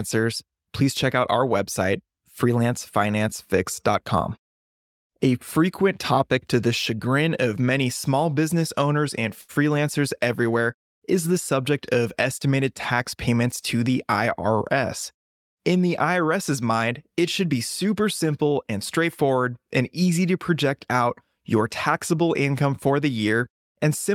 freelancers, please check out our website, freelancefinancefix.com. A frequent topic to the chagrin of many small business owners and freelancers everywhere is the subject of estimated tax payments to the IRS in the IRS's mind, it should be super simple and straightforward and easy to project out your taxable income for the year and